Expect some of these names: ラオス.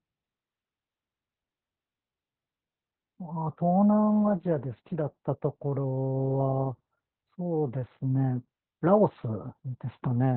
まあ、東南アジアで好きだったところは、そうですね、ラオスですかね。